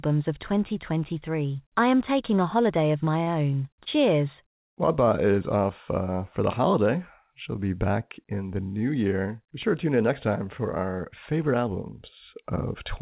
albums of 2023. I am taking a holiday of my own. Cheers. Wabba is off uh, for the holiday. She'll be back in the new year. Be sure to tune in next time for our favorite albums of